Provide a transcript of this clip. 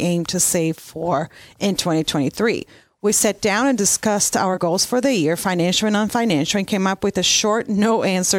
aim to save for in 2023? We sat down and discussed our goals for the year, financial and non financial, and came up with a short no answer